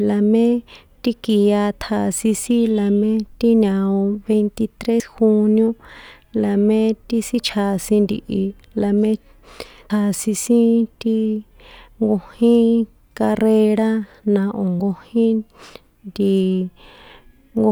la mé ti kia tjasin sin la mé ti ña̱o 23 junio la mé ti sin chjasin ntihi la mé tjasin ti nkojín carrera, na o̱ nkojín nti- i,